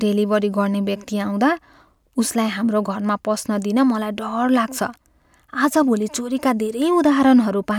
Delivery गर्ने व्यक्ति आउँदा, उसलाई हाम्रो घरमा पस्न दिन मलाई डर लाग्छ। आजभोली चोरीका धेरै उदाहरणहरू